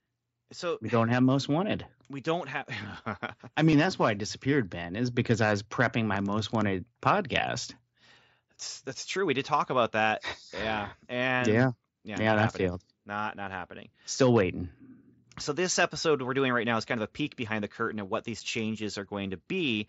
so we don't have most wanted. We don't have I mean that's why I disappeared, Ben, is because I was prepping my most wanted podcast. That's that's true. We did talk about that. Yeah. And Yeah. Yeah, yeah that happening. failed. Not not happening. Still waiting so this episode we're doing right now is kind of a peek behind the curtain of what these changes are going to be